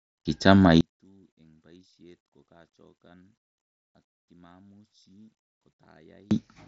Kicham aitu eng baishet kokachokan ak kimamuchi kotaai